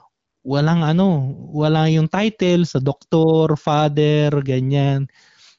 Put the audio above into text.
Walang ano, wala yung title sa doktor, father, ganyan